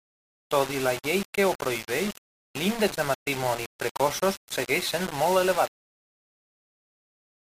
Tot i la llei que ho prohibeix, l'índex de matrimonis precoços segueix sent molt elevat.